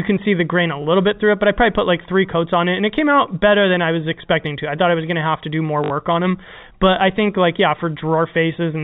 can see the grain a little bit through it, but I probably put like three coats on it and it came out better than I was expecting to. I thought I was going to have to do more work on them. But I think, like, yeah, for drawer faces and